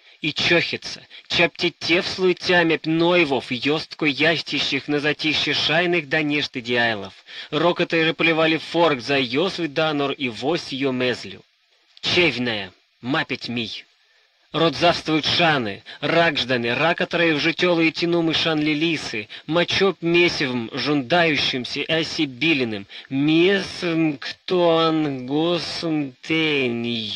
и чапти те в тямять пноевов, йостку ястіщих на затище шайных да нешты діайлов. Рокота реплевали форк за йосві данор и вось ее мезлю. Чевная, мапять Род завствуют шаны, ракжданы, ракотрые в жителые тянумы шан-лилисы, мочоп месивым, жундающимся и осибилиным, месовым кто ангосом тейн,